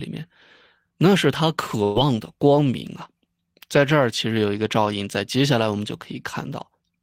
面，那是他渴望的光明啊！在这儿其实有一个照应，在接下来我们就可以看到，